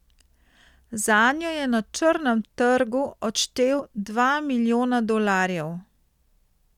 Zanjo je na črnem trgu odštel dva milijona dolarjev.